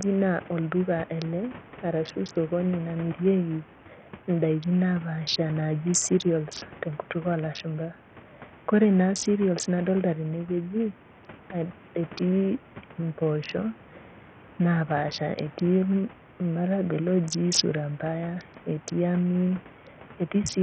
naa olduka ele arashu sokoni namirieki indaikin napaasha naaji cereals tenkutuk o ilashumba. Ore naa cereals nadolita teinewueji, etii impoosho napaasha, etii olmaragua oji sura mbaya etii Amin, etii sii